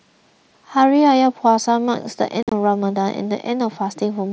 Hari Raya Puasa marks the end of Ramadan and the end of fasting for